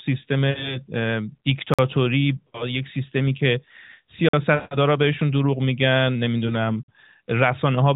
سیستم دیکتاتوری با یک سیستمی که مدارا بهشون دروغ میگن نمیدونم رسانه ها